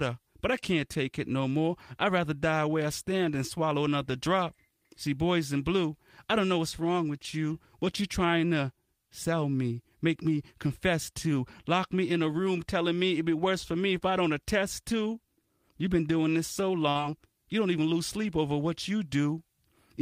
but I can't take it no more. I'd rather die where I stand than swallow another drop. See, boys in blue, I don't know what's wrong with you. What you trying to sell me, make me confess to, lock me in a room telling me it'd be worse for me if I don't attest to. You've been doing this so long, you don't even lose sleep over what you do.